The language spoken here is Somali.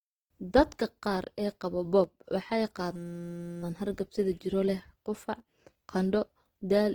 Dadka qaar ee qaba BOOP waxay qaadaan hargab sida jirro leh qufac, qandho, daal,